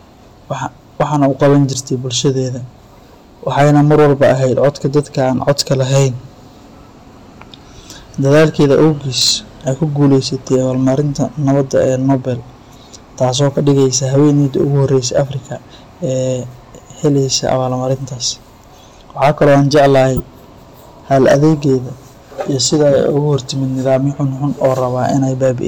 waxna u qaban jirtay bulshadeeda, waxayna mar walba ahayd codka dadka aan codka lahayn. Dadaalkeeda awgiis, waxay ku guuleysatay abaalmarinta Nabadda ee Nobel, taasoo ka dhigaysa haweeneydii ugu horreysay ee Afrikaan ah ee helaysa abaalmarintaas. Waxa kale oo aan jeclahay hal-adaygeeda iyo sida ay uga hortimid nidaamyo xun xun oo raba inay baabi’iyaan